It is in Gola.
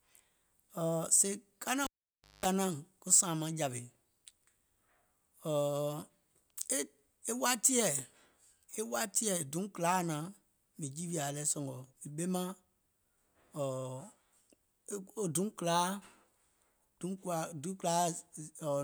Ɔ̀ɔ̀ sèè ka naȧŋ jɔ̀ȧ naȧŋ ko sȧȧŋ maŋjȧwè, ɔ̀ɔ̀ɔ̀, e e watiɛ̀ e watiɛ̀ duùm kìlaȧ naȧŋ mìŋ jiwiȧ lɛ sɔ̀ngɔ̀ duùm kìlaȧ